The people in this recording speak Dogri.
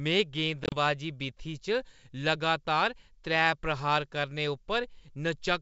में गेंदबाजी बीथी च लगातार त्रै प्रहार करने उप्पर न-झक्क